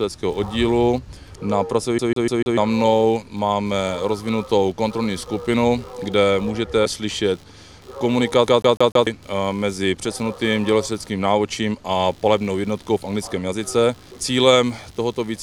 dělostředeckého oddílu. Na pracovišti za mnou máme rozvinutou kontrolní skupinu, kde můžete slyšet komunikaci eh, mezi přesunutým dělostředeckým návočím a palebnou jednotkou v anglickém jazyce. Cílem tohoto